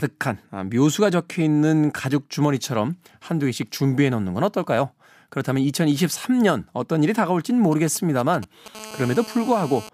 가득한 아, 묘수가 적혀 있는 가죽 주머니처럼 한두 개씩 준비해 놓는 건 어떨까요? 그렇다면 2023년 어떤 일이 다가올진 모르겠습니다만 그럼에도 불구하고